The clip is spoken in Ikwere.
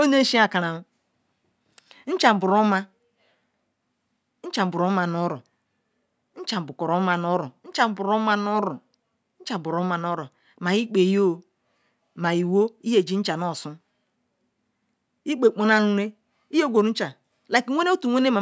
oni shin akaran nchan boroma nchan boroma nu oro nchan broma nu oro ikpel kpolarune ma iwoyiiyi jiriri nchan like wene